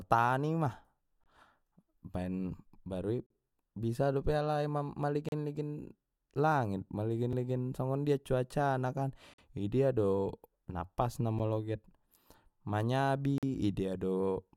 martani ma baen baru i bisa dope alai ma-maligin-ligin langit maligin songonjia cuaca na kan idia do na pas na molo get manyabi idia do